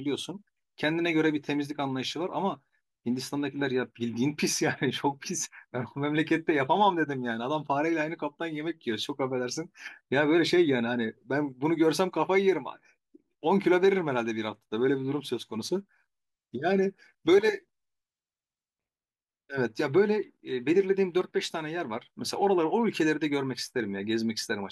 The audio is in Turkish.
biliyorsun. Kendine göre bir temizlik anlayışı var ama Hindistan'dakiler ya bildiğin pis yani çok pis. Ben bu memlekette yapamam dedim yani. Adam fareyle aynı kaptan yemek yiyor. Çok affedersin. Ya böyle şey yani hani ben bunu görsem kafayı yerim. 10 kilo veririm herhalde bir haftada. Böyle bir durum söz konusu. Yani böyle evet ya böyle e, belirlediğim dört beş tane yer var. Mesela oraları o ülkeleri de görmek isterim ya. Gezmek isterim